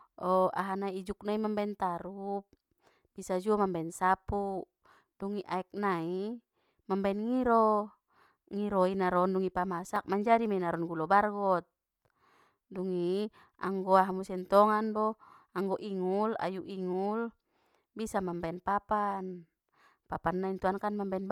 o aha nai ijuk nai mambaen tarup bisa juo mambaen sapu oni aek nai mambaen ngiro, ngiro i naron dung i pamasak manjadi mei naron gulo bargot dungi anggo aha museng ntongan bo anggo ingul ayu ingul bisa mambaen papan papan nai mambaen